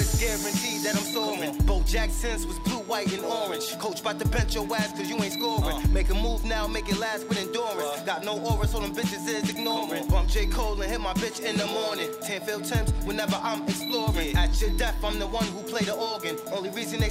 it's guaranteed that I'm soaring. Jackson's was blue, white, and orange. Coach about to bench your ass cause you ain't scoring. Uh. Make a move now, make it last with endurance. Uh. Got no aura, so them bitches is ignoring. Bump J. Cole and hit my bitch in the morning. Ten field temps whenever I'm exploring. Yeah. At your death, I'm the one who play the organ. Only reason they